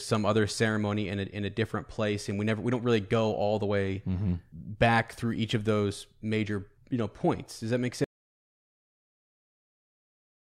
some other ceremony in a, in a different place, and we never we don't really go all the way mm-hmm. back through each of those major you know points. Does that make sense?